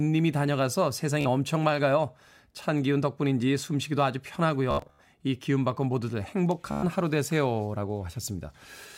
빈님이 다녀가서 세상이 엄청 맑아요. 찬 기운 덕분인지 숨쉬기도 아주 편하고요. 이 기운받고 모두들 행복한 하루 되세요라고 하셨습니다.